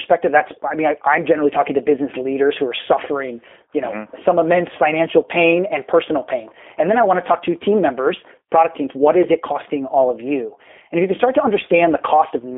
perspective. That's, I mean, I, am generally talking to business leaders who are suffering, you know, mm-hmm. some immense financial pain and personal pain. And then I want to talk to team members, product teams. What is it costing all of you? And if you can start to understand the cost of